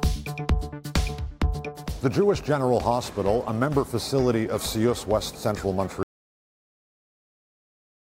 The Jewish General Hospital, a member facility of CIUSSS West Central Montreal,